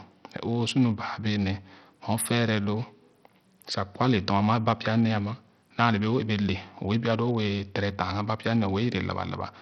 mɛ o su mu bàà bɛɛ nee o fɛrɛloo sa kwa le tɔn ama ba pya nee ana naa le béé o ɛgere le o wɛɛ bia loo tere tanga ba pya nee o wɛɛ yere labalaba